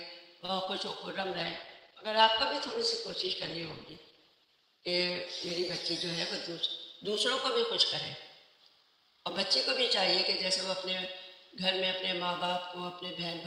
बहुत खुश होकर रंग रहे अगर आपको भी थोड़ी सी कोशिश करनी होगी कि मेरी बच्ची जो है वो दूस, दूसरों को भी खुश करे और बच्चे को भी चाहिए कि जैसे वो अपने घर में अपने माँ बाप को अपने बहन